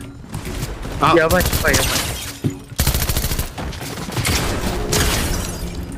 あやばいやばいやばい